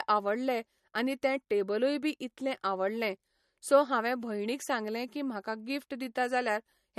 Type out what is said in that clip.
आवडले आनी तें टेबलूय बी इतलें आवडलें, सो हांवें भयणीक सांगलें की म्हाका गिफ्ट दिता जाल्यार